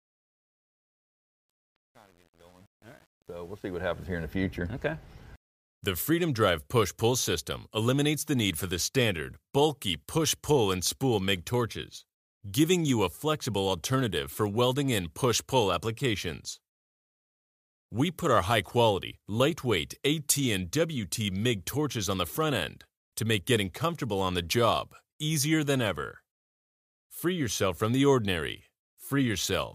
got a car now, but, you know, I'm, I'm trying to get it going. All right. So we'll see what happens here in the future. Okay. The Freedom Drive push pull system eliminates the need for the standard, bulky push pull and spool MIG torches, giving you a flexible alternative for welding in push pull applications. We put our high quality, lightweight AT and WT MIG torches on the front end to make getting comfortable on the job easier than ever. Free yourself from the ordinary. Free yourself